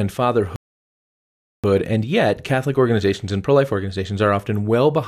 fatherhood, and yet Catholic organizations and pro life organizations are often well